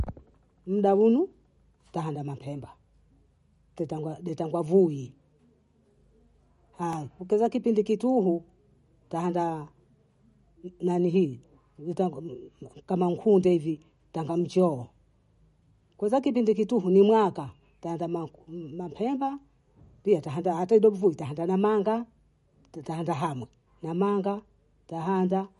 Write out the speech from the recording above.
Mdawumu taanda mapemba, detagwa vuli aya ukiweza kipindiki tuhu, tanda nani hii kama nkunde hivi tanga mchoo, kwanza kipindi kituhu ni mwaka, tanga mapemba pia tanda namanga, tutanda hama, Namanga, tahanda,